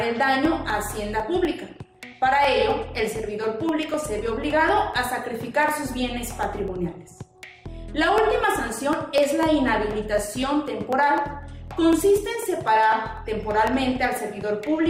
el daño a Hacienda Pública. Para ello, el servidor público se ve obligado a sacrificar sus bienes patrimoniales. La última sanción es la inhabilitación temporal. Consiste en separar temporalmente al servidor público